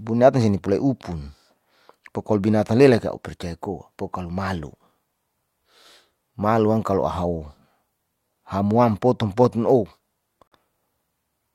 bonatan ni pulai upun pokol binata lela kau percaya koa pokalo pokalo malo, malo kalo ahau hamuan potun potun oh.